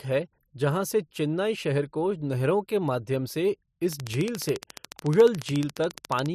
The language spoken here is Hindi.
है जहाँ से चेन्नई शहर को नहरों के माध्यम से इस झील से पुझल झील तक पानी